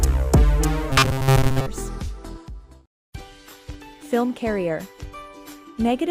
Film Carrier Negative